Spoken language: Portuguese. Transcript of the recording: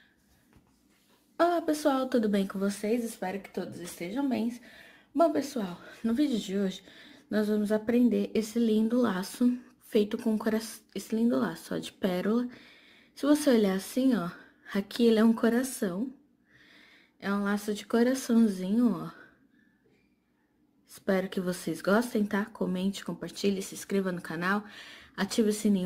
Olá pessoal, tudo bem com vocês? Espero que todos estejam bem. Bom pessoal, no vídeo de hoje nós vamos aprender esse lindo laço feito com coração, esse lindo laço ó, de pérola. Se você olhar assim, ó, aqui ele é um coração, é um laço de coraçãozinho, ó. Espero que vocês gostem, tá? Comente, compartilhe, se inscreva no canal, ative o sininho